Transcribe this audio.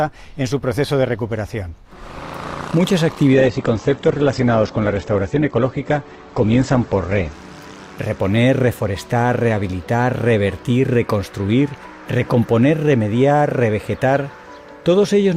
en su proceso de recuperación. Muchas actividades y conceptos relacionados con la restauración ecológica comienzan por RE, Reponer, reforestar, rehabilitar, revertir, reconstruir, recomponer, remediar, revegetar, todos ellos